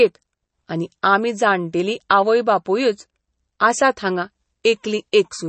आनी आमी जाण्टेली आवय बापूयच आसात हांगां एकलीं एकसुरीं